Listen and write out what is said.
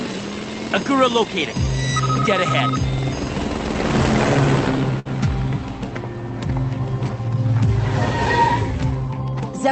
Agura located. Dead ahead.